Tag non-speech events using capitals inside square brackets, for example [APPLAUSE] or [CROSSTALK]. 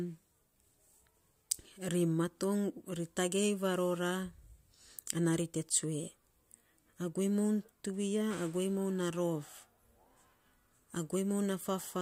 ri maton ri tagei varora ana ri te tsue a guei moun tuwiya [NOISE] a guei moun a rof, a guei moun [NOISE] a fafaan